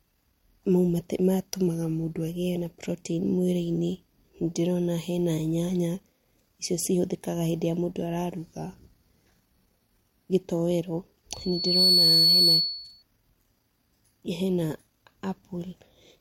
matũmaga mũndũ agĩe na protein mwĩrĩinĩ. Ndĩrona hena nyanya, icio cihũthĩkaga hĩndi ĩrĩa mũndũ araruga gĩtoero. Nĩndĩrona hena, hena apple